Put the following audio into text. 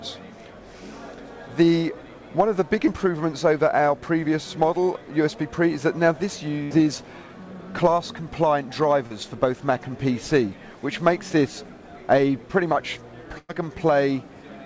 The, one of the big improvements over our previous model, USB pre, is that now this uses class compliant drivers for both Mac and PC, which makes this a pretty much plug and play